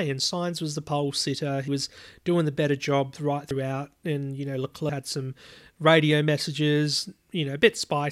And Sainz was the pole sitter; he was doing the better job right throughout. And you know, Leclerc had some radio messages, you know, a bit spicy